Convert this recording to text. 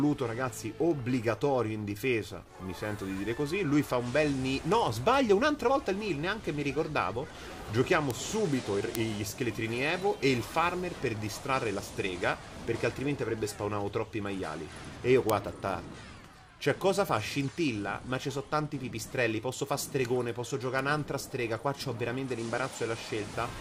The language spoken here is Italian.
voluto, ragazzi, obbligatorio in difesa, mi sento di dire così. Lui fa un bel nil. No, sbaglio un'altra volta il nil, neanche mi ricordavo. Giochiamo subito gli scheletrini Evo e il farmer per distrarre la strega, perché altrimenti avrebbe spawnato troppi maiali. E io qua t'attacco. Cioè, cosa fa? Scintilla? Ma ci sono tanti pipistrelli, posso fare stregone, posso giocare un'altra strega, qua ho veramente l'imbarazzo e la scelta.